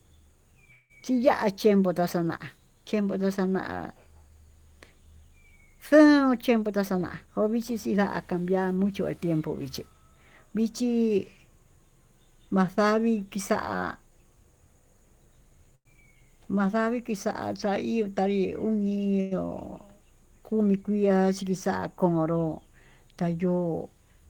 chí yá tiempo xa'a xana'á tiempo xa'a xanaá xuu tiempo xa'á xana'á kovixhii xinda cambiar mucho el tiempo vihcí vichí maxaví kixa'á maxaví kixa'á xa'a ihó ta ihó ñuu ihó kumi kui'á chí kixa'á konró ta'a yo'ó